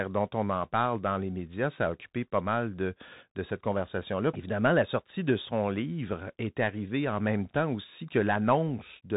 dont on en parle dans les médias. Ça a occupé pas mal de cette conversation-là. Évidemment, la sortie de son livre est arrivée en même temps aussi que l'annonce de